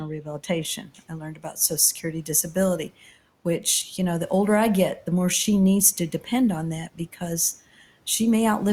rehabilitation. I learned about Social Security disability, which, you know, the older I get, the more she needs to depend on that because she may outlive